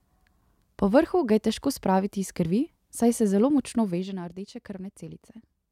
Povrhu ga je težko spraviti iz krvi, saj se zelo močno veže na rdeče krvne celice.